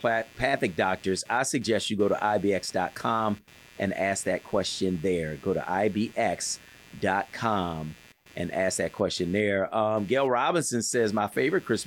naturopathic doctors. I suggest you go to ibx.com and ask that question there. Go to ibx.com and ask that question there. Um, Gail Robinson says, My favorite Christmas